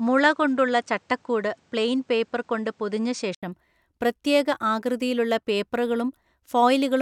മുള കൊണ്ടുള്ള ചട്ടക്കൂട് പ്ലെയിൻ പേപ്പർ കൊണ്ട് പൊതിഞ്ഞ ശേഷം പ്രത്യേക ആകൃതിയിലുള്ള പേപ്പറുകളും ഫോയിലുകളും